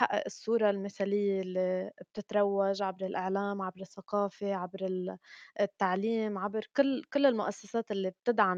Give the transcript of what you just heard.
تحقق الصورة المثالية اللي بتتروج عبر الإعلام عبر الثقافة عبر التعليم عبر كل كل المؤسسات اللي بتدعم